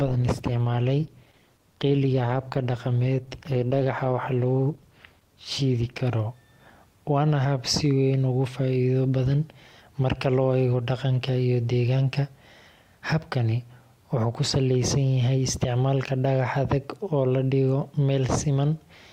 badan isticmaalay qeliga habka dhaqameed ee dhagaxa wax lagu shindig karo, waana hab si weyn ugu faa’iido badan marka loo eego dhaqanka iyo deegaanka. Habkani wuxuu ku saleysan yahay isticmaalka dhagax adag oo la dhigo meel siman,